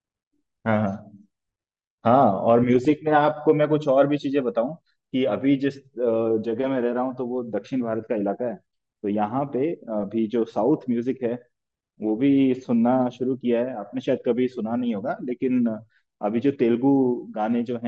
हाँ हाँ हाँ और म्यूजिक में आपको मैं कुछ और भी चीजें बताऊं कि अभी जिस अ, जगह में रह रहा हूँ तो वो दक्षिण भारत का इलाका है तो यहाँ पे अभी जो साउथ म्यूजिक है वो भी सुनना शुरू किया है आपने शायद कभी सुना नहीं होगा लेकिन अभी जो तेलुगु गाने जो